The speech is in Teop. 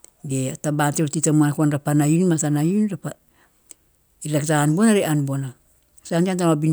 ge a tabaan teori tei koana rapana inu repa rake nana ta aan bona ore aan pona sa nate haana tea nao